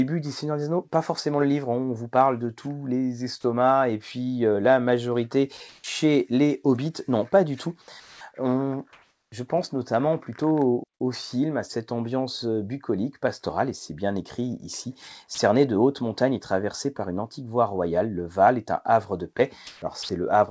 début du Seigneur des pas forcément le livre, hein. on vous parle de tous les estomacs et puis euh, la majorité chez les hobbits, non pas du tout. Je pense notamment plutôt au, film, à cette ambiance euh, bucolique, pastorale, et c'est bien écrit ici. Cerné de hautes montagnes et traversé par une antique voie royale, le Val est un havre de paix. Alors c'est le Havre,